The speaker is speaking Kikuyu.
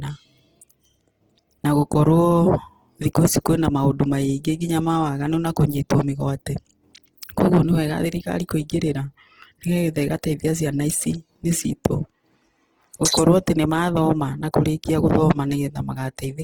Na gũkorwo thikũ ici kwina maũndũ maingĩ nginya ma waganu na kũnyitwo mĩgwate. Kogũo nĩwega thirikari kũingĩrira nĩgetha ĩgateithia ciana ici nicitũ gũkorwo atĩ nĩ mathoma na kũrĩkia gũthoma nĩgetha magateithĩka